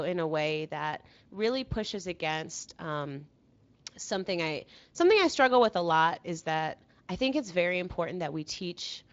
in a way that really pushes against um, something I something I struggle with a lot is that I think it's very important that we teach